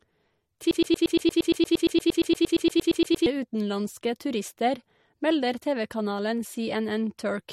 Ti utenlandske turister, melder TV-kanalen CNN-Turk.